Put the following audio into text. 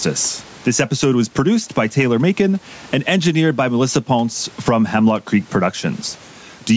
Estes. This episode was produced by Taylor Macon and engineered by Melissa Ponce from Hemlock Creek Productions. Do